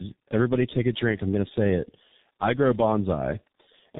everybody take a drink, I'm going to say it. I grow bonsai.